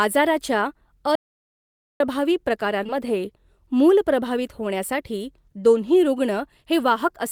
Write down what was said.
आजाराच्या अप्रभावी प्रकारांमध्ये, मूल प्रभावित होण्यासाठी, दोन्ही रुग्ण हे वाहक